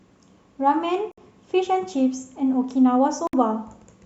Ramen Fish and Chips and Okinawa Soba